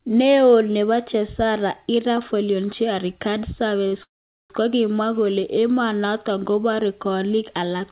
Neo nepo jesepo Iran Revolutionary Guard Service kokimwa kole emonotok kopore kolik alak